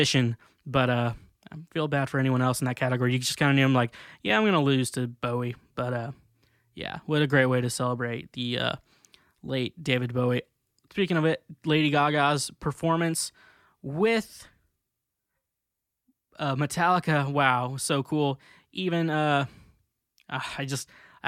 musician. But uh, I feel bad for anyone else in that category. You just kind of knew him, like, yeah, I'm gonna lose to Bowie, but uh, yeah, what a great way to celebrate the uh, late David Bowie. Speaking of it, Lady Gaga's performance with uh, Metallica, wow, so cool. Even uh, uh, I just I